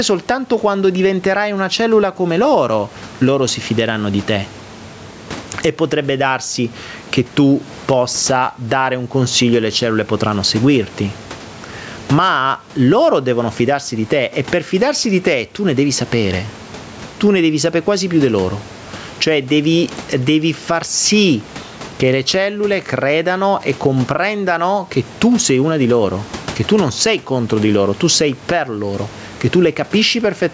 soltanto quando diventerai una cellula come loro, loro si fideranno di te. E potrebbe darsi che tu possa dare un consiglio e le cellule potranno seguirti. Ma loro devono fidarsi di te e per fidarsi di te tu ne devi sapere. Tu ne devi sapere quasi più di loro. Cioè devi, devi far sì che le cellule credano e comprendano che tu sei una di loro, che tu non sei contro di loro, tu sei per loro, che tu le capisci